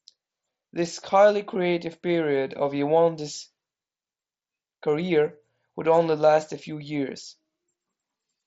This highly creative period of Yevonde's career would only last a few years.